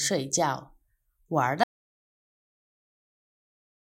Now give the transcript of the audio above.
睡觉，玩的